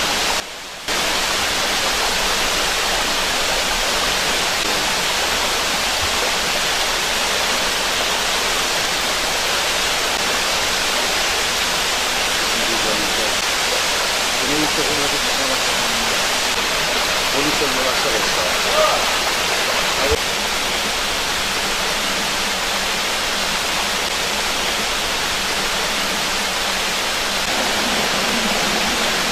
してもらってたかなと思うんで、お店もらしたりしたら。